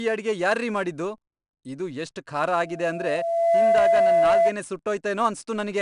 ಅಡ್ಗೆ ಯಾರ್ರೀ ಮಾಡಿದ್ದು? ಇದು ಎಷ್ಟ್ ಖಾರ ಆಗಿದೆ ಅಂದ್ರೆ ತಿಂದಾಗ ನನ್ ನಾಲ್ಗೆನೇ ಸುಟ್ಟೋಯ್ತೇನೋ ಅನ್ಸ್ತು ನಂಗೆ.